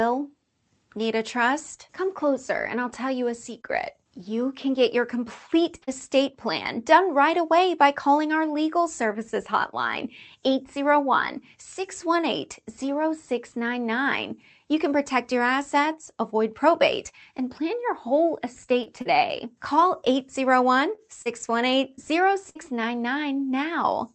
will? Need a trust? Come closer and I'll tell you a secret. You can get your complete estate plan done right away by calling our legal services hotline, 801 618 0699. You can protect your assets, avoid probate, and plan your whole estate today. Call 801 618 0699 now.